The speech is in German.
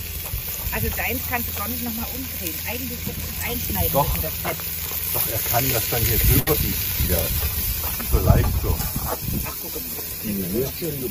Also deins kannst du gar nicht nochmal umdrehen. Eigentlich wird es einschneiden. Doch, das Fett. doch, er kann das dann hier drüber gießen. Ja so leicht so.